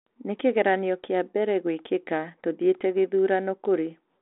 Nĩ kĩgeranio kĩa mbere gwĩkĩka tũthiĩte gĩthurano kũri Bw .